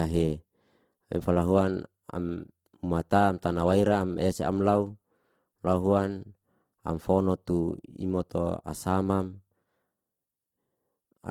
yakahe am fala huan am mata tana waira am ese am lau, lau huan, am fono tu imoto asamam